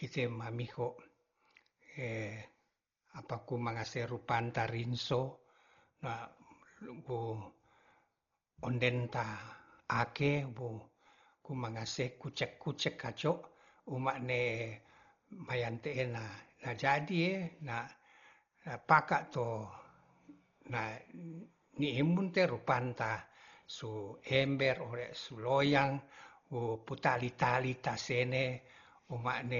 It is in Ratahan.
kite mamiho apa kumangase ru panta rinso na lumbo onden ta ake bo kumangase kucek-kucek kaco umane mayan te'e la najadi na na paka to na ne embun terupanta su ember ore su loyang wu putali tali sene ta sene omane